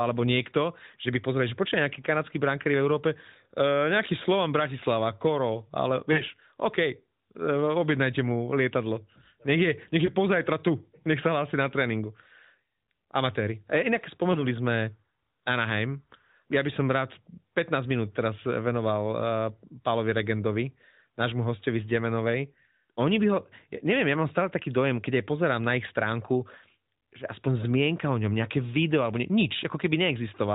alebo niekto, že by pozreli, že počkaj, nejaký kanadský brankári v Európe, e, nejaký Slovan Bratislava, Koro, ale vieš, OK, e, objednajte mu lietadlo. Nech je, nech je pozajtra tu, nech sa hlási na tréningu. Amatéri. E, inak spomenuli sme Anaheim, ja by som rád 15 minút teraz eh, venoval uh, Pálovi Regendovi, nášmu hostovi z Demenovej. Oni by ho, ja, neviem, ja mám stále taký dojem, keď aj pozerám na ich stránku, že aspoň zmienka o ňom, nejaké video alebo ne, nič, ako keby neexistoval